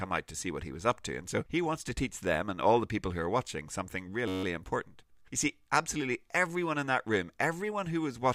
come out to see what he was up to, and so he wants to teach them and all the people who are watching something really important. You see, absolutely everyone in that room, everyone who was